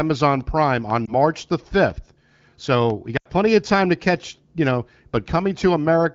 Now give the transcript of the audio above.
Amazon Prime on March the 5th. So we got plenty of time to catch, you know, but Coming to America,